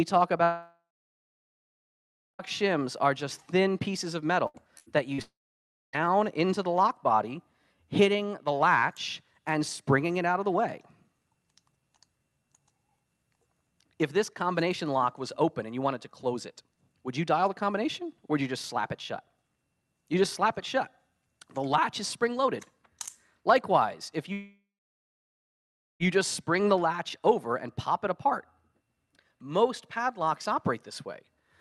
me talk about shims are just thin pieces of metal that you down into the lock body, hitting the latch and springing it out of the way. If this combination lock was open and you wanted to close it, would you dial the combination or would you just slap it shut? You just slap it shut. The latch is spring loaded. Likewise, if you you just spring the latch over and pop it apart. Most padlocks operate this way.